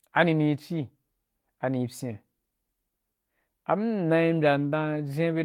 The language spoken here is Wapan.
ani nì cii ani pyina am m nai mbya dan jina be